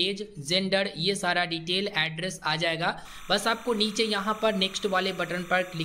age gender ये सारा detail address आ जाएगा बस आपको नीचे यहाँ पर नेक्स्ट वाले बटन पर क्लिक